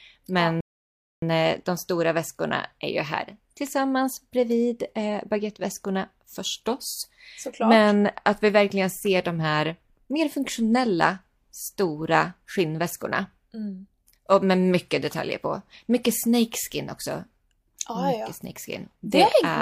Men eh, de stora väskorna är ju här tillsammans bredvid eh, baguetteväskorna förstås. Såklart. Men att vi verkligen ser de här mer funktionella stora skinnväskorna. Mm. Och med mycket detaljer på. Mycket snakeskin också. Ah, mycket ja. snakeskin. Det, det har hängt